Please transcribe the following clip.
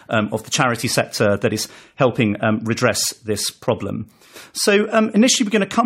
um, of the charity sector that is helping um, redress this problem. So, initially, we're going to come